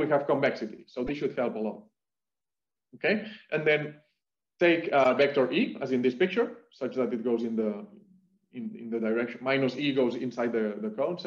we have convexity, so this should help a lot okay? And then take uh, vector E, as in this picture, such that it goes in the, in, in the direction, minus E goes inside the, the cone,